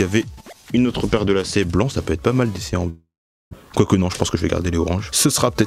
y avait une autre paire de lacets blancs, ça peut être pas mal d'essais en Quoique non, je pense que je vais garder les oranges. Ce sera peut-être